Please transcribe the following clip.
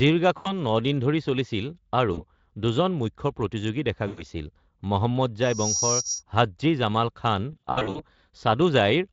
জিৰগাখন ৯ দিন ধৰি চলিছিল আৰু দুজন মুখ্য প্ৰতিযোগী দেখা গৈছিল: মহম্মদজাই বংশৰ হাজ্জী জামাল খান আৰু সাদোজাইৰ